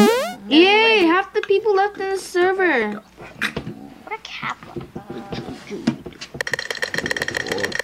Yay, half the people left in the server. What a cap.